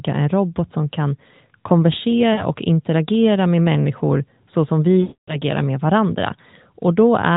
en robot som kan konversera och interagera med människor så som vi interagerar med varandra. Och då